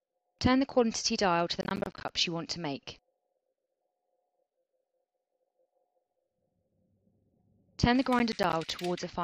Turn the quantity dial to the number of cups you want to make. Turn the grinder dial towards a